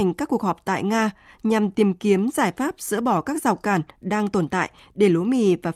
hành các cuộc họp tại Nga nhằm tìm kiếm giải pháp dỡ bỏ các rào cản đang tồn tại để lúa mì và